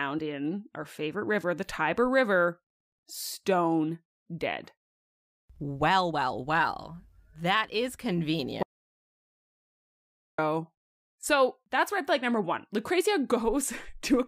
found in our favorite river, the Tiber River, stone dead. Well, well, well. That is convenient. Pedro? So that's red flag number one. Lucrezia goes to a